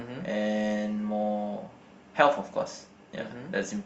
and more health of course ya that's